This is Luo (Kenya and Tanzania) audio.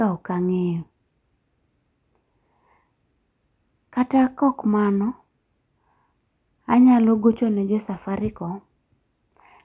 ok ang'eyo. Kata kok mano, anyalo gocho ne jo Safaricom